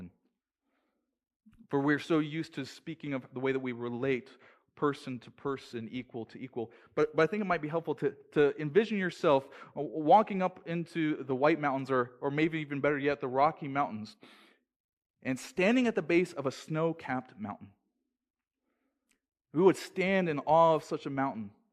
For we're so used to speaking of the way that we relate person to person, equal to equal. But, but I think it might be helpful to, to envision yourself walking up into the White Mountains, or, or maybe even better yet, the Rocky Mountains, and standing at the base of a snow capped mountain. We would stand in awe of such a mountain,